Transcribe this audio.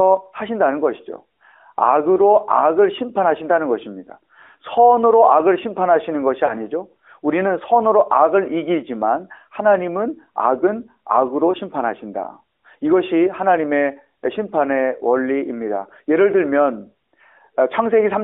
하신다는 것이죠. 악으로 악을 심판하신다는 것입니다. 선으로 악을 심판하시는 것이 아니죠. 우리는 선으로 악을 이기지만 하나님은 악은 악으로 심판하신다. 이것이 하나님의 심판의 원리입니다. 예를 들면 어, 창세기